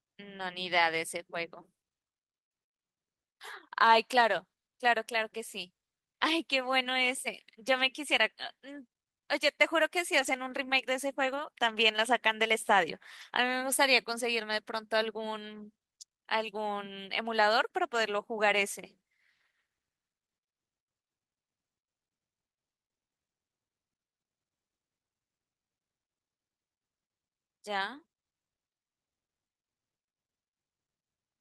No, ni idea de ese juego. Ay, claro, claro, claro que sí. Ay, qué bueno ese. Yo me quisiera. mm, Oye, te juro que si hacen un remake de ese juego, también la sacan del estadio. A mí me gustaría conseguirme de pronto algún, algún emulador para poderlo jugar ese. ¿Ya?